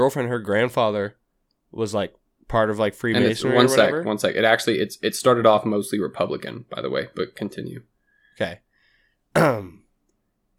girlfriend her grandfather was like part of like Freemasonry. And one sec, one sec. It actually it's it started off mostly Republican, by the way, but continue. Okay.